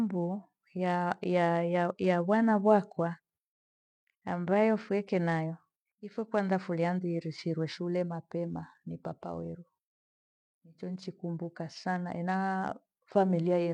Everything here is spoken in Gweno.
ya vana vakwa ambayo fuvike nayo, ifwe kwanza fuleanjishirwe shule mapema ni papa weru, niche nichikumbuka sana enaah familia yeru.